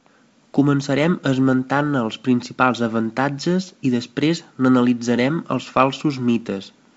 Començarem esmentant-ne els principals avantatges i després n'analitzarem els falsos mites.